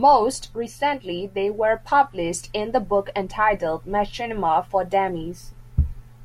Most recently they were published in the book entitled Machinima For Dummies.